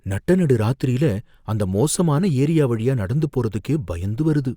நட்ட நடுராத்திரில அந்த மோசமான ஏரியா வழியா நடந்து போறதுக்கே பயந்து வருது